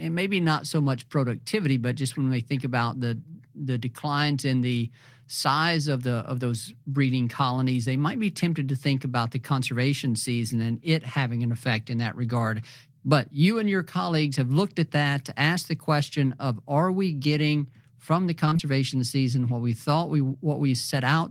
and maybe not so much productivity, but just when they think about the the declines in the size of the of those breeding colonies, they might be tempted to think about the conservation season and it having an effect in that regard. But you and your colleagues have looked at that to ask the question of are we getting from the conservation season what we thought we what we set out